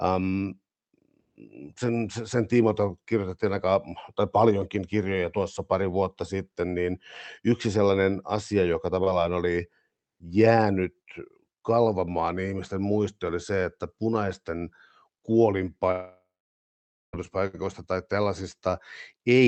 äm, sen, sen tiimoilta kirjoitettiin aika, tai paljonkin kirjoja tuossa pari vuotta sitten, niin yksi sellainen asia, joka tavallaan oli jäänyt kalvamaan ihmisten muisti, oli se, että punaisten kuolinpaikoista teloituspaikoista tai tällaisista ei